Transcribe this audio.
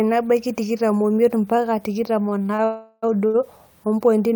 tenebaiki tikitam omoit mpaka tikitam onaaudo ompointi